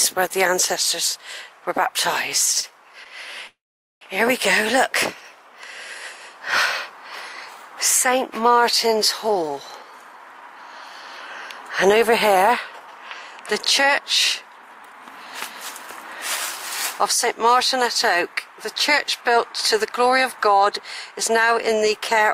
where the ancestors were baptized. Here we go, look. St. Martin's Hall. And over here the church of St Martin at Oak. The church built to the glory of God is now in the care